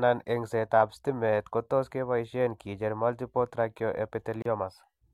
anan engsetab stimet kotos kebaysen kicheer multiple trichoepitheliomas.